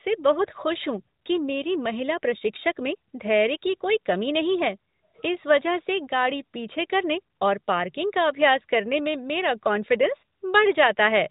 से बहुत खुश हूँ कि मेरी महिला प्रशिक्षक में धैर्य की कोई कमी नहीं है, इस वजह से गाड़ी पीछे करने और पार्किंग का अभ्यास करने में मेरा कॉन्फ़िडेंस बढ़ जाता है।